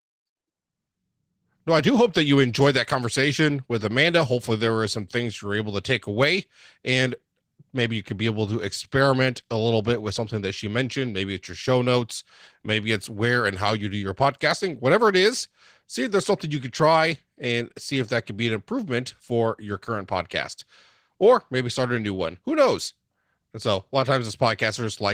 No, I do hope that you enjoyed that conversation with Amanda. Hopefully, there were some things you were able to take away, and maybe you could be able to experiment a little bit with something that she mentioned. Maybe it's your show notes, maybe it's where and how you do your podcasting, whatever it is. See if there's something you could try and see if that could be an improvement for your current podcast, or maybe start a new one. Who knows? And so a lot of times as podcasters like